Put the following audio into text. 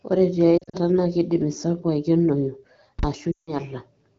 ore tiai kataa na kindim sapo aikenoyu ashu inyiala.